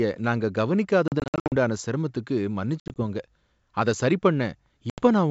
நாங்க கவனிக்காததனால உண்டான சிரமத்துக்கு மன்னிச்சுக்கோங்க. அத சரிபண்ண இப்ப நான்